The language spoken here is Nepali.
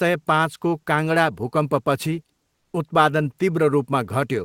सय पाँचको काङ्गडा भूकम्पपछि उत्पादन तीव्र रूपमा घट्यो